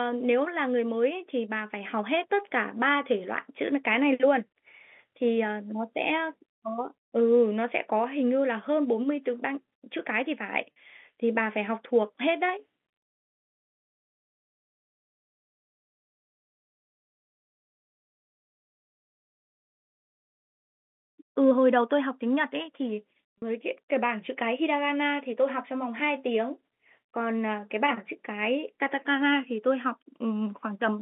à, nếu là người mới ấy, thì bà phải học hết tất cả ba thể loại chữ cái này luôn thì à, nó sẽ có ừ nó sẽ có hình như là hơn 40 từ ban chữ cái thì phải thì bà phải học thuộc hết đấy Ừ hồi đầu tôi học tiếng Nhật ấy thì với cái, cái bảng chữ cái hiragana thì tôi học trong vòng 2 tiếng. Còn à, cái bảng chữ cái katakana thì tôi học ừm, khoảng tầm